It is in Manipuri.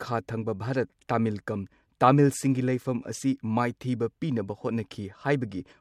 ꯈꯥ ꯊꯪꯕ ꯚꯥꯔꯠ ꯇꯥꯃꯤꯜꯀꯥꯝ ꯇꯥꯃꯤꯜꯁꯤꯡꯒꯤ ꯂꯩꯐꯝ ꯑꯁꯤ ꯃꯥꯏꯊꯤꯕ ꯄꯤꯅꯕ ꯍꯣꯠꯅꯈꯤ ꯍꯥꯏꯕꯒꯤ